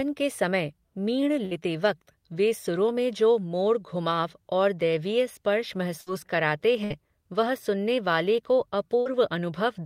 के समय, मींड़ लेते वक्त, वे सुरों में जो मोड़, घुमाव, और दैवीय स्पर्श महसूस कराते हैं, वह सुनने वाले को अपूर्व अनुभव